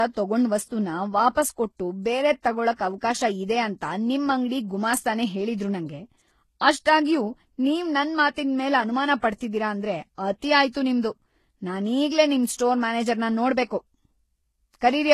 ತಗೊಂಡ್ ವಸ್ತುನ ವಾಪಸ್‌ ಕೊಟ್ಟು‌ ಬೇರೆದ್‌ ತಗೊಳಕ್ ಅವ್ಕಾಶ ಇದೆ ಅಂತ ನಿಮ್ ಅಂಗ್ಡಿ ಗುಮಾಸ್ತನೇ ಹೇಳಿದ್ರು ನಂಗೆ, ಅಷ್ಟಾಗ್ಯೂ ನೀವ್ ನನ್ ಮಾತಿನ್ಮೇಲ್ ಅನುಮಾನ ಪಡ್ತಿದೀರ ಅಂದ್ರೆ ಅತಿ ಆಯ್ತು ನಿಮ್ದು, ನಾನೀಗ್ಲೇ ನಿಮ್ ಸ್ಟೋರ್ ಮ್ಯಾನೇಜರ್‌ನ ನೋಡ್ಬೇಕು, ಕರೀರಿ